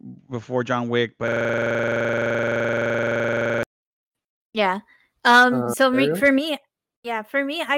before John Wick, but Yeah. Um. Uh, so me, for me, yeah, for me, I